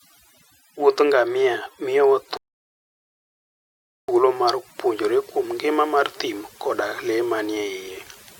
Wuodh ngamia miyowa thuolo mar puonjore kuom ngima mar thim koda le manie iye.